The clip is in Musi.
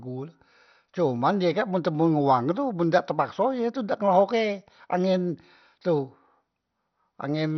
telegu tu cuman ye kak men ketemu wang tu men dak tepakso ye tu dak ngelehoke angen tu angen